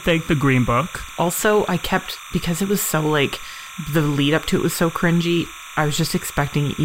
thank the Green Book. Also, I kept because it was so like the lead up to it was so cringy. I was just expecting